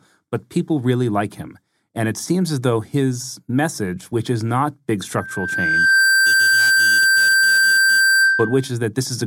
but people really like him. And it seems as though his message, which is not big structural change, which is not we need a political revolution, but which is that this is a